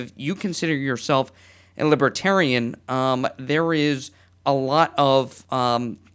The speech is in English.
you consider yourself a libertarian. Um, there is a lot of um,